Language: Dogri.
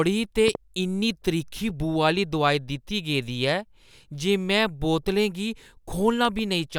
कौड़ी ते इन्नी त्रिक्खी बू आह्‌ली दोआई दित्ती गेदी ऐ जे में बोतलें गी खोह्‌लना बी नेईं